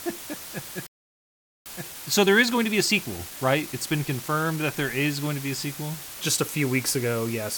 So there is going to be a sequel, right? It's been confirmed that there is going to be a sequel. Just a few weeks ago, yeah. So